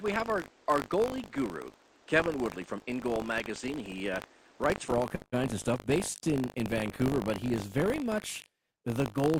we have our our goalie guru Kevin Woodley from InGoal Magazine. He uh, writes for all kinds of stuff, based in in Vancouver, but he is very much the